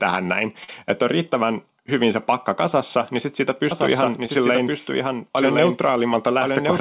tähän näin. Että on riittävän hyvin se pakka kasassa, niin sitten siitä pystyy ihan silleen paljon neutraalimmalta lähtökohdalta